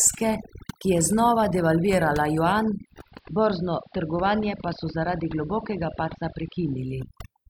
ki je znova devalvirala juan, borzno trgovanje pa so zaradi globokega padca prekinili.